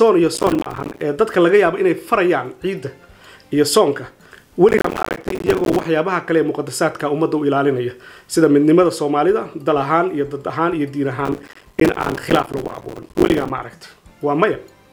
soon iyo soon ma ahan ee dadka laga yaaba inay farayaan ciidda iyo soonka weligaa ma aragtay iyagoo waxyaabaha kale ee muqadasaadka ummadda u ilaalinaya sida midnimada soomaalida dal ahaan iyo dad ahaan iyo diin ahaan in aan khilaaf lagu abuurin weligaa ma aragtay waa maya